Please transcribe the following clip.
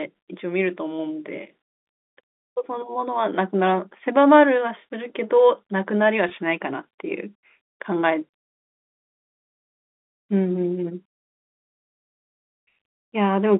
一応見ると思うんで、そのものはなくなら、狭まるはするけど、なくなりはしないかなっていう考え。うんうんうん。いやー、でも